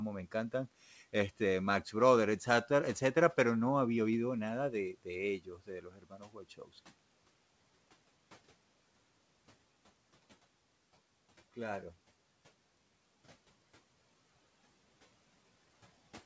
amo, me encantan este, Max Brother, etcétera, etcétera, pero no había oído nada de, de ellos, de los hermanos Wachowski. Claro.